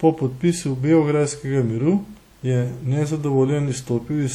Po podpisu beograjskega miru je nezadovoljen izstopil iz